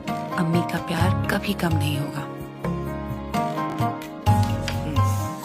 अम्मी का प्यार कभी कम नहीं होगा